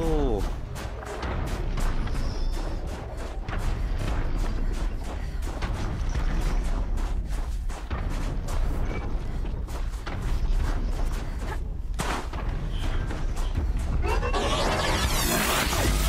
ー、っと